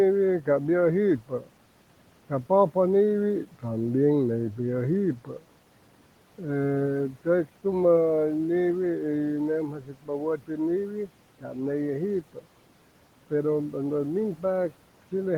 niwi cap yʉjipʉ ca pʉpʉ niwi tambien neypi yʉjipʉ e tec tumʉ niwi hʉy nʉmjayshucpa wʉti niwi cap ney yʉjipʉ pero onde minpa chile